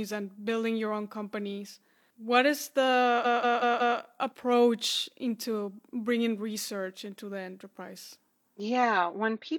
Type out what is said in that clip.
and building your own companies, what is the approach into bringing research into the enterprise? Yeah, when